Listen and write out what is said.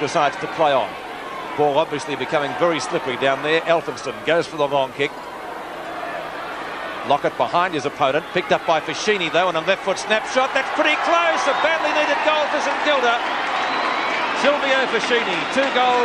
decides to play on. Ball obviously becoming very slippery down there. Elphinston goes for the long kick. Lockett behind his opponent, picked up by Foschini though, and a left foot snapshot. That's pretty close. A badly needed goal for St Kilda. Silvio Foschini, two goals,